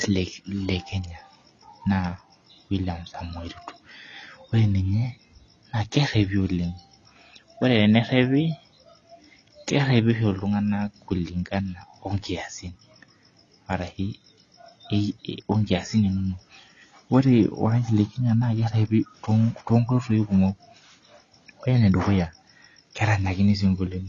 le Kenya naa William samoei Ruto naa ninye, naa kerepi oleng, ore tenerepi, kerepi oshi ltunganak okulingana o nkiasin arashu onkiasin ino, ore orais le Kenya naa kerepi to nkoitoi kumok. Ore nedukuya, keranyakini sunguloni,